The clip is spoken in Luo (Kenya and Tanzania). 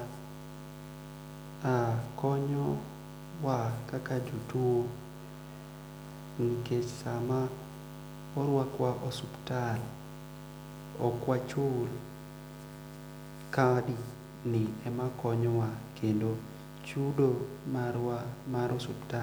mh konyo wa kaka jotuo nikech sama orwakwa osuptal okwachul kadi ni ema konyo wa kendo chudo marwa mar osuptal